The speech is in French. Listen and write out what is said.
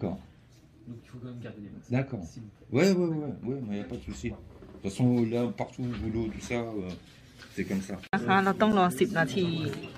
Donc il faut quand même garder les masques. D'accord. Ouais, ouais, ouais, ouais, il n'y a pas de souci. De toute façon, là, partout, boulot, tout ça, euh, นะคะเราต้องรอ 10 นาที